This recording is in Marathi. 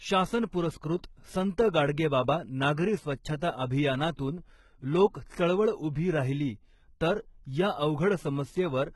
शासनपुरस्कृत संत गाडगेबाबा नागरी स्वच्छता अभियानातून लोक चळवळ उभी राहिली तर या अवघड समस्येवर